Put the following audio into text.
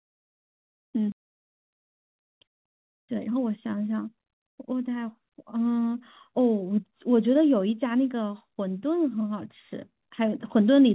嗯，对。然后我想想，我在嗯哦，我我觉得有一家那个馄饨很好吃，还有馄饨里